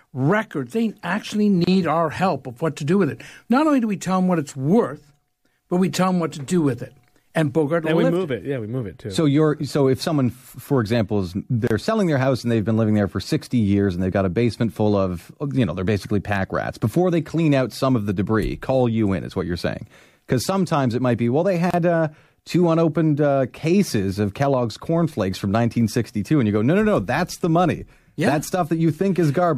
records, they actually need our help of what to do with it. Not only do we tell them what it's worth, but we tell them what to do with it. And Bogart and we move it. it. Yeah, we move it too. So you're so if someone, for example, is they're selling their house and they've been living there for sixty years and they've got a basement full of you know they're basically pack rats. Before they clean out some of the debris, call you in is what you're saying because sometimes it might be well they had. Uh, two unopened uh, cases of Kellogg's cornflakes from 1962 and you go, no, no, no, that's the money. Yeah. That stuff that you think is garbage,